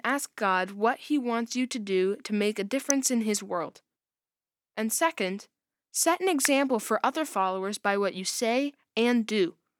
ask God what He wants you to do to make a difference in His world. And second, Set an example for other followers by what you say and do.